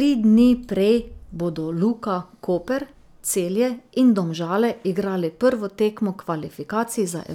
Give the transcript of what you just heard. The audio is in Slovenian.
tri dni prej bodo Luka Koper, Celje in Domžale igrali prvo tekmo kvalifikacij za